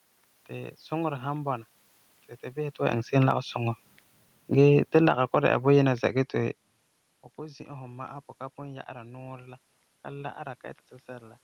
ti suŋerɛ san bɔna ti tu bisɛ tu wan iŋɛ se'em lagum suŋɛ fu, gee tu lagum kɔ'ɔm dɛna buyina zɛa gee ti fu kɔ'ɔm zi'a fu ma'a kɔ'ɔm ka pugum ya'ara nuurɛ la, ka la'ara, ka ita sɛla sɛla la,